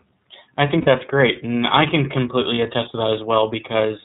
I think that's great, and I can completely attest to that as well because